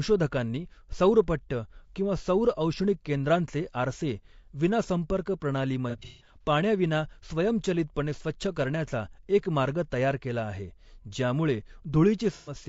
संशोधकांनी सौरपट्ट किंवा सौर औष्णिक केंद्रांचे आरसे विनासंपर्क प्रणालीमध्ये पाण्याविना स्वयंचलितपणे स्वच्छ करण्याचा एक मार्ग तयार केला आहे, ज्यामुळे धूळीची समस्या